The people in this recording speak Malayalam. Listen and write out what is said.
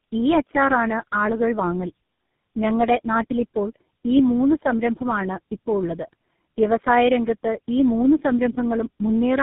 ഈ അച്ചാറാണ് ആളുകള് വാങ്ങല്. ഞങ്ങടെ നാട്ടിലിപ്പോൾ ഈ മൂന്ന് സംരംഭാണ് ഇപ്പൊ ഉള്ളത്. വ്യവസായ രംഗത്ത് ഈ മൂന്ന് സംരംഭങ്ങളും മുന്നേറാനുള്ള